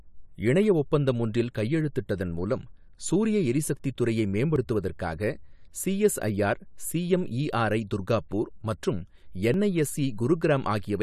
இணைய ஒப்பந்தம் ஒன்றில் கையெழுத்திட்டதன் மூலம் சூரிய எரிசக்தித் துறையை மேம்படுத்துவதற்காக சிஎஸ்ஐஆர் சிஎம்இஆர்ஐ, துர்காப்பூர் மற்றும் என்ஐஎஸ்ஈ, குருகிராம் ஆகியவை